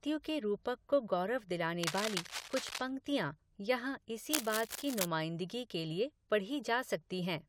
के रूपक को गौरव दिलाने वाली, कुछ पंक्तियाँ, यहाँ इसी बात की नुमाइंदगी के लिए, पढ़ी जा सकती हैं